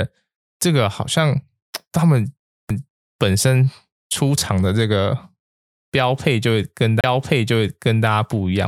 这个好像 他们本身出场的这个标配就跟大家不一样，